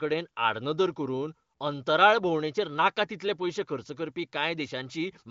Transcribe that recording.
प्रस्नांकडेनआडनदर करून अंतराळ भोवंडेचेर नाका तितले पयशे खर्च करपी कांय देशांची